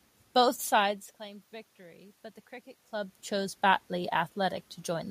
Both sides claimed victory but the cricket club chose Batley Athletic to join